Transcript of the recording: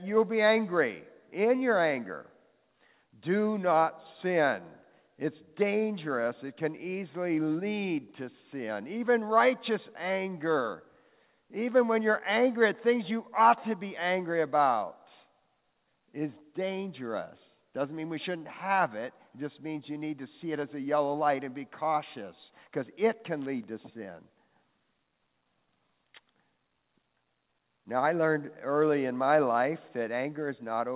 you'll be angry in your anger. Do not sin. It's dangerous. It can easily lead to sin. Even righteous anger, even when you're angry at things you ought to be angry about, is dangerous. Doesn't mean we shouldn't have it. It just means you need to see it as a yellow light and be cautious because it can lead to sin. Now, I learned early in my life that anger is not